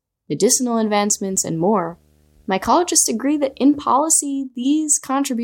medicinal advancements, and more, mycologists agree that in policy, these contributions